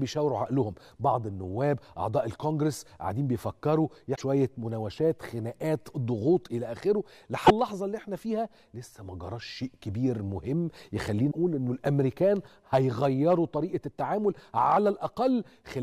بيشاوروا عقلهم بعض النواب اعضاء الكونجرس قاعدين بيفكروا شويه مناوشات خناقات ضغوط الى اخره لحد اللحظه اللي احنا فيها لسه ما جراش شيء كبير مهم يخلينا نقول انه الامريكان هيغيروا طريقه التعامل على الاقل